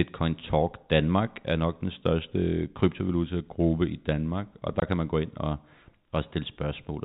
Bitcoin Talk Danmark, er nok den største kryptovaluta-gruppe i Danmark, og der kan man gå ind og og stille spørgsmål